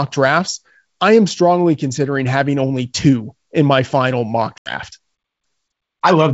drafts. I am strongly considering having only two in my final mock draft. I love